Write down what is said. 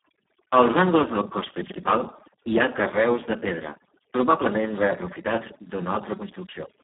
Als angles del cos principal hi ha carreus de pedra, probablement reaprofitats d'una altra construcció.